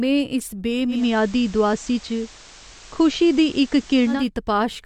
में इस बेमियादी दुआसी च खुशी दी इक किरणा दी तपाश